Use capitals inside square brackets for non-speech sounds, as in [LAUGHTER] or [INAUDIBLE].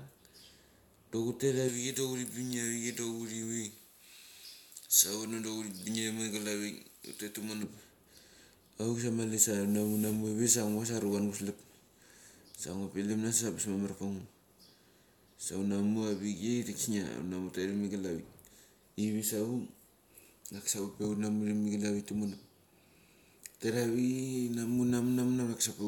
dok hutet huri bingia ivichei da hurivi. Sa vona da huribingiram igal, hutet tamonap. Auk sa mali hunam hunamu ivi sa ngo sa aruvan gu slap. Sa ngu pilim nas ambas mamar parango sa hunamu avichei da kisnia, [UNINTELLIGIBLE] igel avik savuk daksie hupe hunamu iramigel avik tumono. Hutet avichei inamuk inamuk da kisa hupe